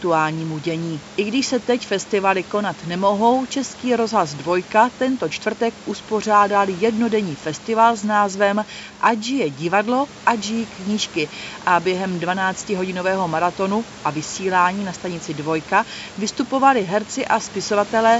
aktuálnímu dění. I když se teď festivaly konat nemohou, Český rozhlas Dvojka tento čtvrtek uspořádal jednodenní festival s názvem Ať je divadlo, ať žijí knížky a během 12-hodinového maratonu a vysílání na stanici Dvojka vystupovali herci a spisovatelé,